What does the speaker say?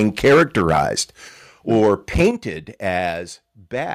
characterized or painted as bad.